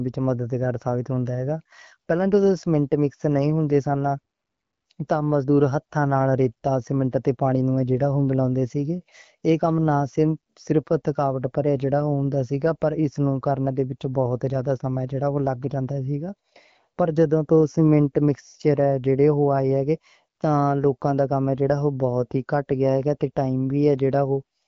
وچ مدد کردا اے۔ پہلاں تاں سیمنٹ مکسچر نئیں ہوندا سی، تاں مزدور ہتھ نال ریت، سیمنٹ تے پانی نوں ملاون دے سن۔ ایہہ کم نہ صرف تکلیف بھر ہوندا سی بلکہ اس نوں کرن وچ بہت سماں لگ جاندا سی۔ پر جدوں سیمنٹ مکسچر آ جائے گی لوکاں دا کم بہت کٹ جا گا، تے لوکاں نوں